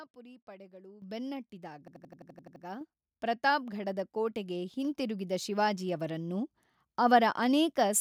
ಬಿಜಾಪುರಿ ಪಡೆಗಳು ಬೆನ್ನಟ್ಟಿದಾಗ ಪ್ರತಾಪ್ಗಢದ ಕೋಟೆಗೆ ಹಿಂತಿರುಗಿದ ಶಿವಾಜಿಯವರನ್ನು, ಅವರ ಅನೇಕ